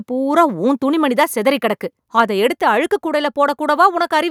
பூரா உன் துணிமணி தான சிதறி கிடக்கு, அத எடுத்து அழுக்குக் கூடைல போட கூடவா உனக்கு